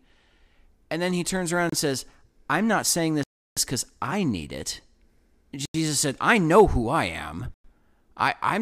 And then he turns around and says, I'm not saying this because I need it. Jesus said, I know who I am. I, I'm